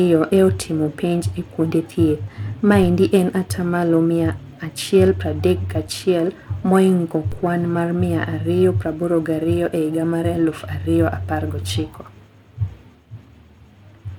ario e otimo penj e kuende thieth. Maendi en atamalo mia achiel pradek gachiel moingo kwan mar mia ario praboro gario e higa mar eluf ario apar gochiko.